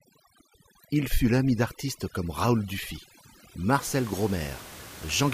Il fut l'ami d'artistes comme Raoul Dufy, Marcel Gromaire,